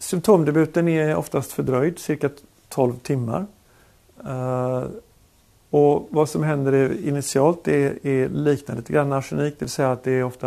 symptomdebuten är oftast fördröjd, cirka 12 timmar. Eh, och vad som händer är, initialt är, är liknande till grann arsenik, det vill säga att det är oftast